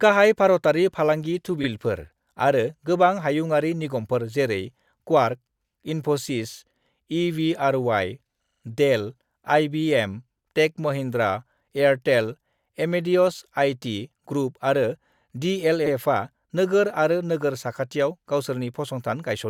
गाहाय भारतयारि फालांगि थुबिलफोर आरो गोबां हायुंयारि निगमफोर जेरै Quark, Infosys, EVRY, Dell, IBM, Tech Mahindra, Airtel, Amadeus IT group आरो डीएलएफआ नोगोर आरो नोगोर साखाथियाव गावसोरनि फसंथान गायस'नो